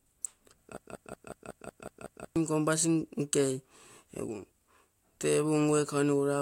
mim konpasi nkon, egu tepungu ee konigura